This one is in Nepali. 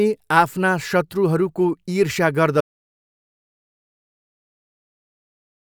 आफ्ना शत्रुहरूको ईष्र्या गर्दछौँ मित्रता